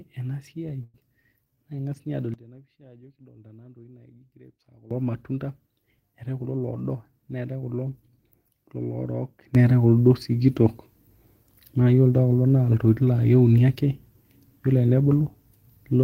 ena siai naa ing'as ninye adol tena pisha ajo kidolita naa ntokiting naaji naa grapes aa kulo matunda. Eetae kulo loodo, neetae kulo loorook, neetae kulo duo sikitok naa yiolo taa kulo naa iltokiting naa keuni ake. Yiolo enebulu, nilo taata